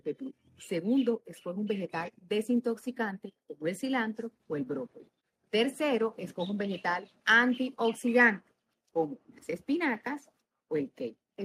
pepino. Segundo, escoge un vegetal desintoxicante como el cilantro o el brócoli. Tercero, escoge un vegetal antioxidante como las espinacas o el kale.